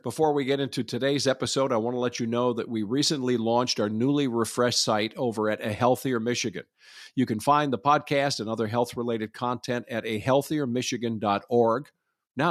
Before we get into today's episode, I want to let you know that we recently launched our newly refreshed site over at A Healthier Michigan. You can find the podcast and other health related content at ahealthiermichigan.org.